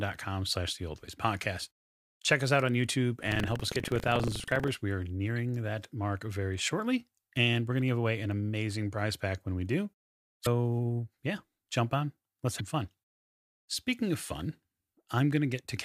patreon.com slash the old ways podcast. Check us out on YouTube and help us get to a thousand subscribers. We are nearing that mark very shortly, and we're going to give away an amazing prize pack when we do. So, yeah, jump on. Let's some fun. Speaking of fun, I'm going to get to